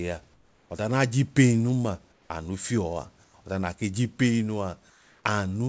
ọda na j'ipeyi nun ma anu fiọọ a ọda naa ke jipeyinu a anu